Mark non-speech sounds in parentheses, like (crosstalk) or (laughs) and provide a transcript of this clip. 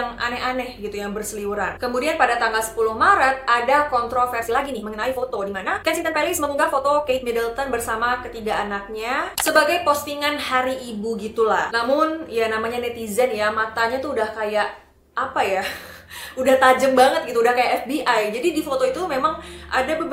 yang aneh-aneh gitu yang berseliweran. Kemudian pada tanggal 10 Maret ada kontroversi lagi nih mengenai foto di mana Kensington Palace mengunggah foto Kate Middleton bersama ketiga anaknya sebagai postingan hari ibu gitulah. Namun ya namanya netizen ya matanya tuh udah kayak apa ya? (laughs) udah tajam banget gitu, udah kayak FBI. Jadi di foto itu memang ada